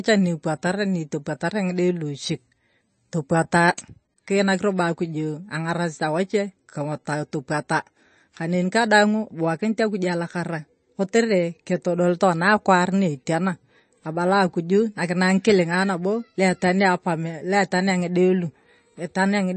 jik niipwotar kitopwata robo ng’ide louchik, topwata kiinak robo akuju ang’arasit awachie, topwata, kaneni kadaang’u ibswakinit akuj alakara kotere ketodot tokona akwar tokona natiana abalaa akuju nakina ng’ikilingaa luechania ng’ide io lietania ng’ide